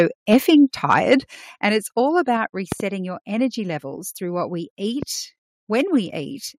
Effing Tired, and it's all about resetting your energy levels through what we eat, when we eat,